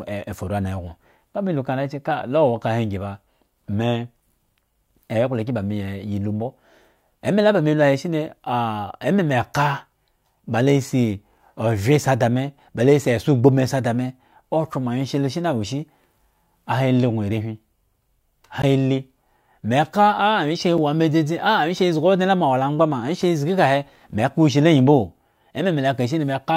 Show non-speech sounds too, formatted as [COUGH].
la faru ane gŋo nga melu kaŋha lo wo kahe angyi ba me ewo ekpla kyin ba meya lumbo eme la ba me lu ahe shine [HESITATION] eme me kaba lo asi ovye asi da me, ba lo si eson gbubin si ada me okhro moawyenshe lo shine awo ishi ahali gŋo arehwin ahahi meka ah awyenshi he wo ma dzadzi, ah awyenshe azgi odŋe la mo awo amgba ma, awyenshehe azgi ka he, meka uhi lo angyi mbo eme me laka shine me ka